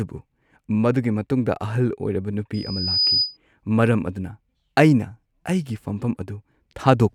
ꯑꯗꯨꯕꯨ ꯃꯗꯨꯒꯤ ꯃꯇꯨꯡꯗ ꯑꯍꯜ ꯑꯣꯏꯔꯕ ꯅꯨꯄꯤ ꯑꯃ ꯂꯥꯛꯈꯤ ꯃꯔꯝ ꯑꯗꯨꯅ ꯑꯩꯅ ꯑꯩꯒꯤ ꯐꯝꯐꯝ ꯑꯗꯨ ꯊꯥꯗꯣꯛꯄ